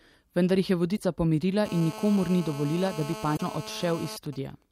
Vendar jih je voditeljica pomirila in nikomur ni dovolila, da bi panično odšel iz studia.